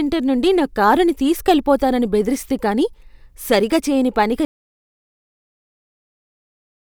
centre నుండి నా కారుని తీసుకెళ్ళిపోతానని బెదిరిస్తే కానీ సరిగా చేయని పని